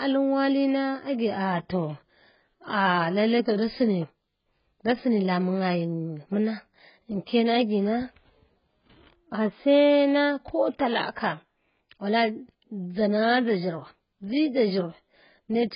alan walina agi ah toh ah lale toh da sniying a sni lamangayang mna ankfana agi na mi ase na koh tala ka wallai dʒanadʒa ʒshimwa dʒidʒashirawa nech